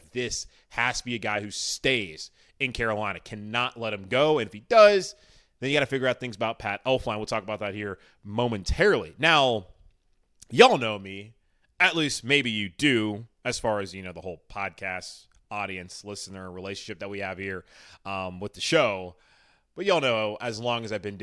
this has to be a guy who stays in Carolina. Cannot let him go. And if he does, then you got to figure out things about Pat Elflein. We'll talk about that here momentarily. Now, y'all know me. At least maybe you do, as far as, you know, the whole podcast audience, listener relationship that we have here um, with the show. But y'all know, as long as I've been